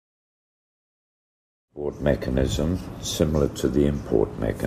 Thus there is an export mechanism similar to the import